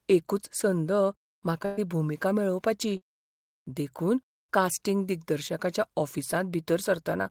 एकूच संद म्हाका ती भुमिका मेळोवपाची, देखून कास्टिंग दिग्दर्शकाच्या ऑफिसांत भितर सरतना